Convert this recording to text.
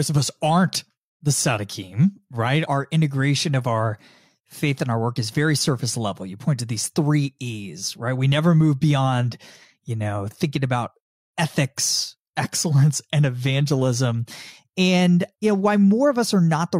of us aren't the Sadiqim, right? Our integration of our faith in our work is very surface level. You point to these three E's, right? We never move beyond, you know, thinking about ethics, excellence, and evangelism. And you know, why more of us are not the